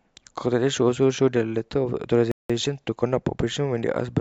contractors should also show their letter of authorisation to conduct operations when asked by